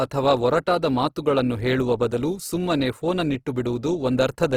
ಅಥವಾ ಒರಟಾದ ಮಾತುಗಳನ್ನು ಹೇಳುವ ಬದಲು ಸುಮ್ಮನೆ ಫೋನನ್ನಿಟ್ಟುಬಿಡುವುದು ಒಂದರ್ಥದಲ್ಲಿ